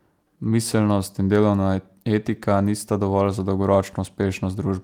Miselnost in delovna etika nista dovolj za dolgoročno uspešnost družbe.